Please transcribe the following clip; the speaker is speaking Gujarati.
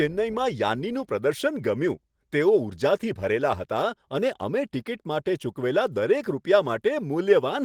ચેન્નઈમાં યાન્નીનું પ્રદર્શન ગમ્યું. તેઓ ઉર્જાથી ભરેલા હતા અને અમે ટિકિટ માટે ચૂકવેલા દરેક રૂપિયા માટે મુલ્યવાન